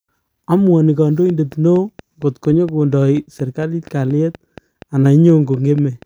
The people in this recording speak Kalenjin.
Amuani kandoindet neoo kotko nyikondai serikalit kaliet anan nyikongemei